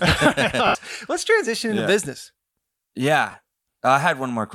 Let's transition into yeah. business. Yeah. I had one more